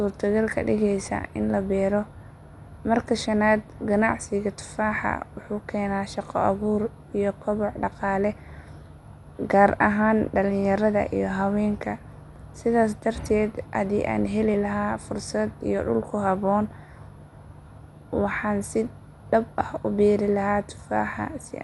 surtagal kadigeyso iin labero marka shanad ganacsiga tufaxa wuxuu kena shaqo abuur iyo koobac daqale gaar ahaan dalinyarada iyo dumarka. sidaa darteed hadii heli laha fursad iyo dul kuhaboon waxan si dab uberi laha tufaxa si